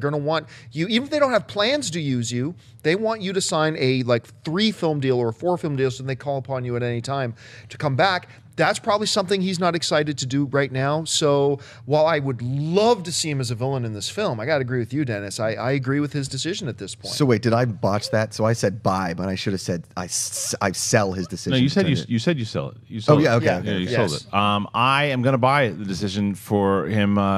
going to want you, even if they don't have plans to use you, they want you to sign a like three film deal or a four film deal, so they call upon you at any time to come back that's probably something he's not excited to do right now. So while I would love to see him as a villain in this film, I got to agree with you, Dennis. I, I agree with his decision at this point. So wait, did I botch that? So I said buy, but I should have said I, I sell his decision. No, you said you, you said you sell it. You oh, sold oh yeah, okay, okay. yeah you yes. sold it. Um, I am going to buy the decision for him uh,